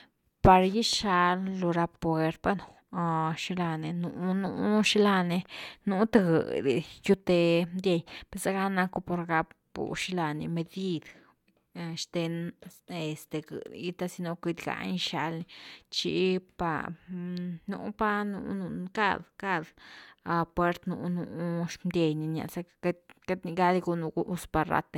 Par gixalu ra puert bueno, xilani nú-nú xilani nú th gëdy giuthe ndiei, te zega napu por gapu xini la ni medid zthen este gëdy gi te si no queity gani xal ni chi par, nú pa nú cad-cad puert nú-nú xndiai ni nia zacka queity ni ga di gunu gus par rath